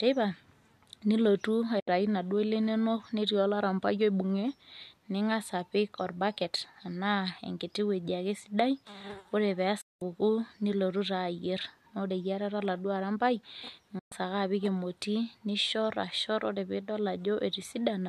teipa, nilotu aitayu inaduoo ile inonok, netii olarampai oibung'e nigas apik olbaket anaa enkiti wueji ake sidai. ore pee esapuku nilotu taa ayier, ore eyierata oladuoo arampai, ing'as ake apik emoti nishor, ore pee ishor pee idol ajo etisidana,